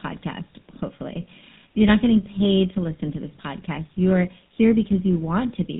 podcast, hopefully. You're not getting paid to listen to this podcast. You're here because you want to be,